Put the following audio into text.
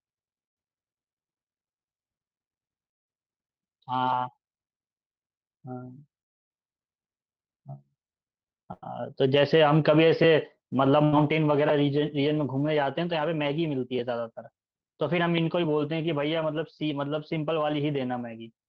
हाँ हाँ हाँ हाँ, तो जैसे हम कभी ऐसे मतलब माउंटेन वगैरह रीजन रीजन में घूमने जाते हैं तो यहाँ पे मैगी मिलती है ज्यादातर तो फिर हम इनको ही बोलते हैं कि भैया मतलब सी मतलब सिंपल वाली ही देना मैगी